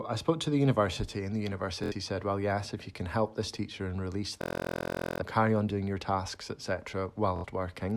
I spoke to the university, and the university said, "Well, yes, if you can help this teacher and release carry on doing your tasks, etc., whilst working,